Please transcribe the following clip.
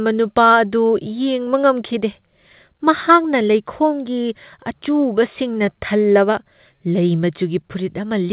ꯅꯨꯄꯥ ꯑꯗꯨ ꯌꯦꯡꯕ ꯉꯝꯈꯤꯗꯦ꯫ ꯃꯍꯥꯛꯅ ꯂꯩꯈꯣꯝꯒꯤ ꯑꯆꯨꯕꯁꯤꯡꯅ ꯊꯜꯂꯕ ꯂꯩ ꯃꯆꯨꯒꯤ ꯐꯨꯔꯤꯠ ꯑꯃ